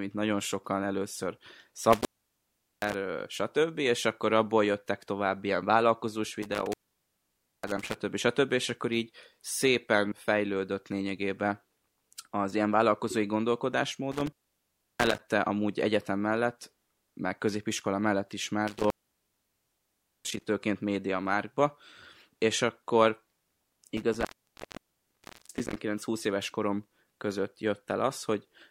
mint nagyon sokan először Szabó stb., és akkor abból jöttek tovább ilyen vállalkozós stb. stb., és akkor így szépen fejlődött lényegében az ilyen vállalkozói gondolkodásmódom, mellette amúgy egyetem mellett, meg középiskola mellett is már értékesítőként média márkba, és akkor 19-20 éves korom között jött el az, hogy